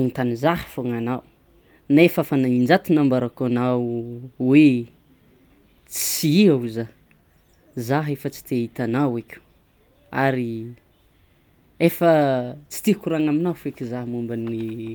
magnotany zah fôgna anao, nefa efa nan'injato nambarako anao hoe tsy i avy zah zah efa tsy ahita anao eky ary efa tsy te hikorana aminao feky zah momba ny